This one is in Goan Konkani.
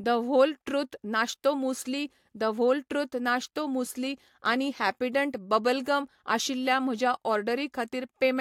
द व्होल ट्रुथ नाश्तो मुस्ली, द व्होल ट्रुथ नाश्तो मुस्ली आनी हॅपीडेंट बबल गम आशिल्ल्या म्हज्या ऑर्डरी खातीर पेमेंट